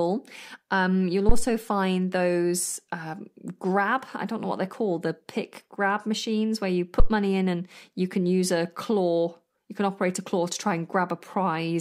Um, you'll also find those um, grab. I don't know what they're called. The pick grab machines where you put money in and you can use a claw. You can operate a claw to try and grab a prize.